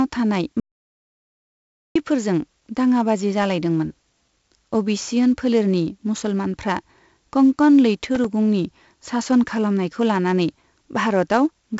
थानाय सिद्दिफोरजों दाङाबाजि जालायदोंमोन, अबिसिनियन फोलेरनि मुसलमानफ्रा कंकण लैथो रुगुंनि सासन खालामनायखौ लानानै भारतआव